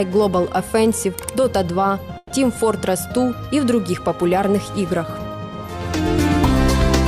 Global Offensive, Dota 2, Team Fortress 2 и в других популярных играх.